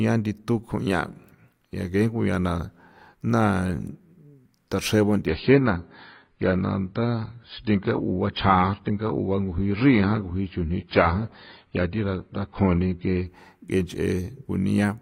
thi thu kuñao nche kein ko yaa dachre na nyha jee yaa na tha sinkee u yua chjan u the kje ba u jiri jan icha yaa thi dakuni ke nchee kunia